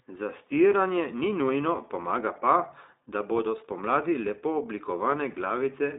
Zastiranje ni nujno, pomaga pa, da bodo spomladi lepo oblikovane glavice